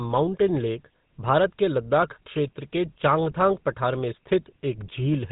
"mountain lake", Bharat के लद्दाख़ क्षेत्र के चांगथांग पठार में स्थित एक झील